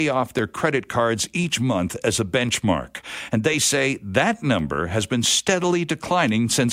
off their credit cards each each month as a benchmark. And they say that number has been steadily declining since